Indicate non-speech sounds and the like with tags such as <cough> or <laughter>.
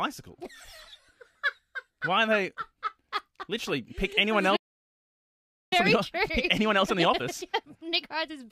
bicycle. <laughs> Why are they literally pick anyone else in the <laughs> true. pick anyone else in the <laughs> office. yeah, Nick rides his